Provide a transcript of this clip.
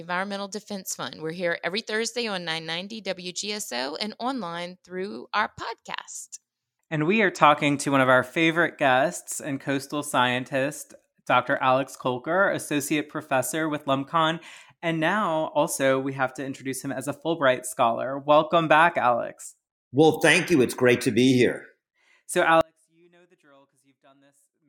Environmental Defense Fund. We're here every Thursday on 990 WGSO and online through our podcast. And we are talking to one of our favorite guests and coastal scientist, Dr. Alex Kolker, associate professor with LumCon. And now also we have to introduce him as a Fulbright scholar. Welcome back, Alex. Well, thank you. It's great to be here. So, Alex,